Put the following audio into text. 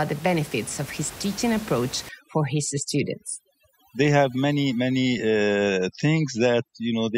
the benefits of his teaching approach for his students. They have many, many uh, things that you know they